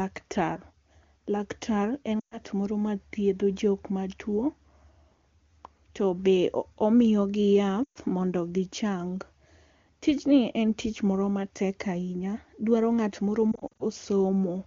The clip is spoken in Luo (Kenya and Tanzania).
laktar. Laktar en ngát moro ma thiedho jok ma two, to be omiyo gi yath mondo gi chang. Tijni en tich moro matek ahinya, dwaro ngát moro mo osomo,